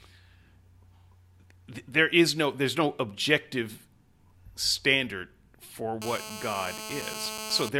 There is no there's no objective standard for what God is. So there